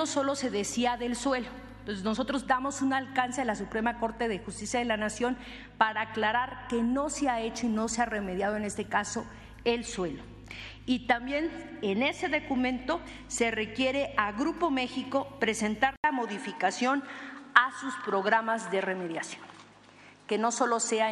solo se decía del suelo. Entonces nosotros damos un alcance a la Suprema Corte de Justicia de la Nación para aclarar que no se ha hecho y no se ha remediado en este caso el suelo. Y también en ese documento se requiere a Grupo México presentar la modificación a sus programas de remediación, que no solo sea